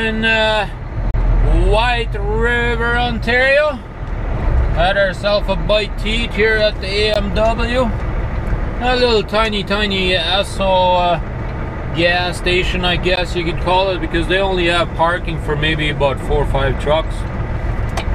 in uh, White River, Ontario. Had ourselves a bite to eat here at the A&W a little tiny tiny asshole uh, gas station I guess you could call it because they only have parking for maybe about four or five trucks